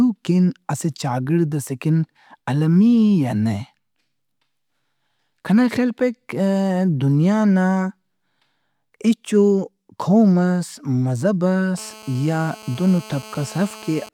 کن اسہ چاگڑد ئسے کن المی اےیا نہ؟ کنا خیال پائک دنیا نا ہچو قومس، مذہبس یا دہنو طبقہس اف کہ